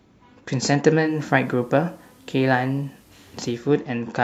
Chrysanthemum Fried Garoupa Kai Lan Seafood and